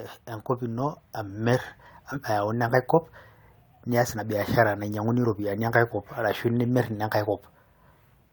enkop ino, amir ayau nengaikop nias ina biashara nainyang'uni iropiani enkai kop ashu nimir inengaikop.